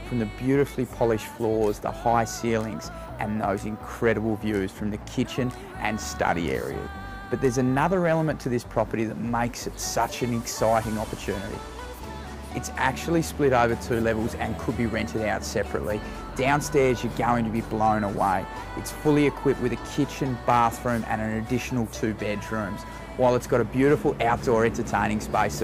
from the beautifully polished floors, the high ceilings and those incredible views from the kitchen and study area. But there's another element to this property that makes it such an exciting opportunity. It's actually split over two levels and could be rented out separately. Downstairs, you're going to be blown away. It's fully equipped with a kitchen, bathroom, and an additional two bedrooms, while it's got a beautiful outdoor entertaining space that